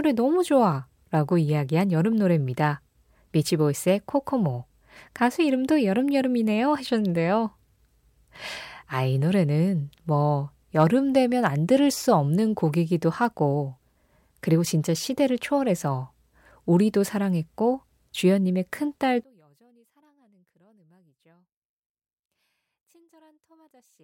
노래 너무 좋아 라고 이야기한 여름 노래입니다. 미치보이스의 코코모. 가수 이름도 여름여름이네요 하셨는데요. 아, 이 노래는 뭐 여름 되면 안 들을 수 없는 곡이기도 하고, 그리고 진짜 시대를 초월해서 우리도 사랑했고, 주연님의 큰딸도 여전히 사랑하는 그런 음악이죠. 친절한 톰 아저씨,